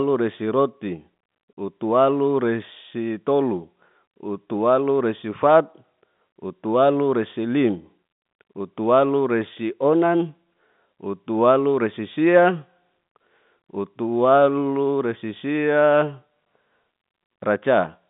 uturaluresiroti, utualuresitolu, utualuresifat, utualuresilim, utualuresionan, utualuresisia,